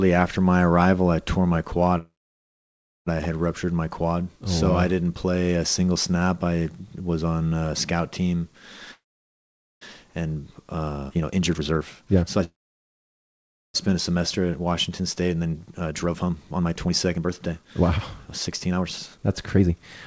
after my arrival, I tore my quad. I had ruptured my quad. Oh, so wow. I didn't play a single snap. I was on a scout team and, uh, you know, injured reserve. Yeah. So I spent a semester at Washington State and then uh, drove home on my 22nd birthday. Wow. 16 hours. That's crazy.